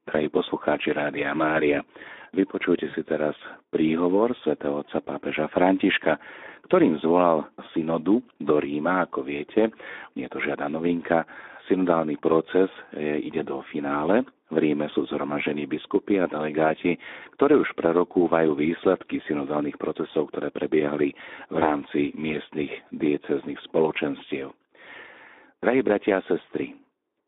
drahí poslucháči Rádia Mária. Vypočujte si teraz príhovor svätého otca pápeža Františka, ktorým zvolal synodu do Ríma, ako viete. Nie je to žiada novinka. Synodálny proces e, ide do finále. V Ríme sú zhromažení biskupy a delegáti, ktorí už prerokúvajú výsledky synodálnych procesov, ktoré prebiehali v rámci miestnych diecezných spoločenstiev. Drahí bratia a sestry,